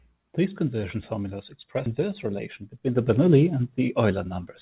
These conversion formulas express inverse relation between the Bernoulli and the Euler numbers.